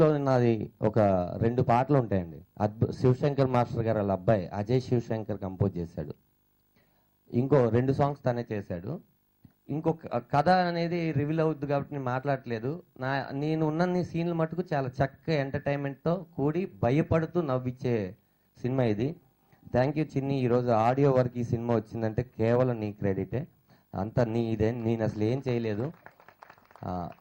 నాది ఒక రెండు పాటలు ఉంటాయండి అద్భు శివశంకర్ మాస్టర్ గారు వాళ్ళ అబ్బాయి అజయ్ శివశంకర్ కంపోజ్ చేశాడు ఇంకో రెండు సాంగ్స్ తనే చేశాడు ఇంకొక కథ అనేది రివీల్ అవుద్ది కాబట్టి నేను మాట్లాడలేదు నా నేను ఉన్నన్ని సీన్లు మటుకు చాలా చక్కగా ఎంటర్టైన్మెంట్తో కూడి భయపడుతూ నవ్విచ్చే సినిమా ఇది థ్యాంక్ యూ చిన్ని ఈరోజు ఆడియో వరకు ఈ సినిమా వచ్చిందంటే కేవలం నీ క్రెడిటే అంత నీ ఇదే నేను అసలు ఏం చేయలేదు